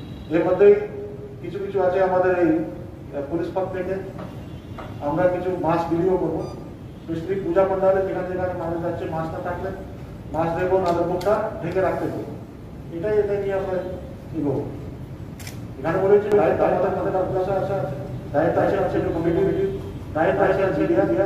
এর মধ্যে কিছু কিছু আছে আমাদের এই পুলিশ ফাঁক থেকে আমরা কিছু মাছ বিলিও করবো স্পেশালি পূজা পান্ডালে যেখানে যেখানে মানুষ যাচ্ছে মাছ না থাকলে মাছ দেবো না দেবোটা ঢেকে রাখতে হবে এটাই এটা নিয়ে আমরা এগোব এখানে বলেছি দায়িত্ব আমাদের কলকাতা পুলিশে আছে দায়িত্ব আছে পুজো কমিটির দায়িত্ব আছে মিডিয়ার